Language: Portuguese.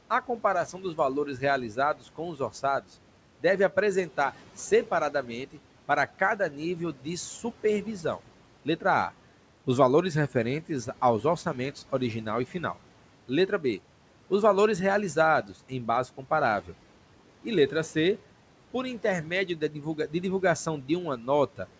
A comparação dos valores realizados com os orçados deve apresentar separadamente para cada nível de supervisão. Letra A os valores referentes aos orçamentos original e final. Letra B. Os valores realizados em base comparável. E letra C. Por intermédio de, divulga de divulgação de uma nota,